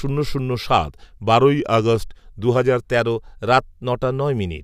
শূন্য শূন্য সাত, বারোই আগস্ট, দুহাজার তেরো রাত নটা নয় মিনিট